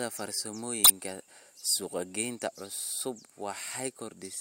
farsamooyinka suuq-geynta cusub waxay kordhisaa